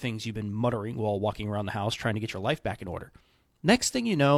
things you've been muttering while walking around the house trying to get your life back in order. Next thing you know,